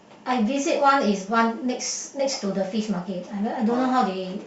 I visit one is one next next to the Fish Market I mean I don't know how they